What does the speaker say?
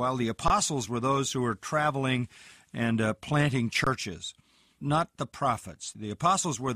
while the apostles were those who were traveling and uh, planting churches, not the prophets. The apostles were